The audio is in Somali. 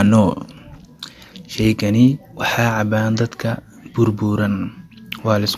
,sheygani waxaa cabaan dadka burbuuran ,waa lisku